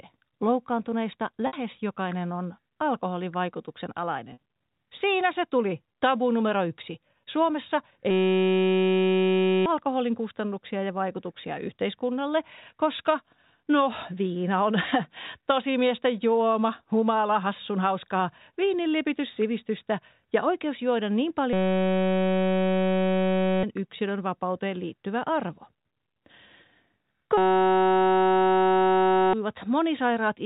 Loukkaantuneista lähes jokainen on alkoholin vaikutuksen alainen. Siinä se tuli, tabu numero yksi. Suomessa ei alkoholin kustannuksia ja vaikutuksia yhteiskunnalle, koska No, viina on tosi miesten juoma, humala, hassun hauskaa, viinin lipitys sivistystä ja oikeus juoda niin paljon yksilön vapauteen liittyvä arvo. joutuivat monisairaat